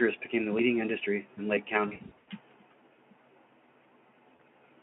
became the leading industry in Lake County.